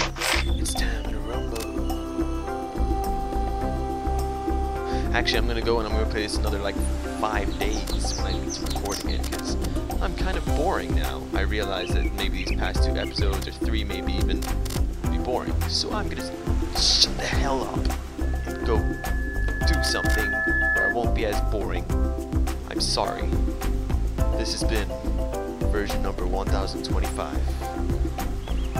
It's time to rumble. Actually, I'm gonna go and I'm gonna play this another, like, five days when I recording it. I'm kind of boring now. I realize that maybe these past two episodes, or three maybe even, be boring. So I'm gonna shut the hell up and go do something where I won't be as boring. I'm sorry. This has been version number 1025.